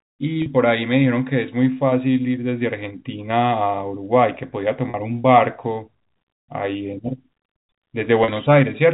y por ahí me dijeron que es muy fácil ir desde Argentina a Uruguay, que podía tomar un barco ahí en- desde Buenos Aires,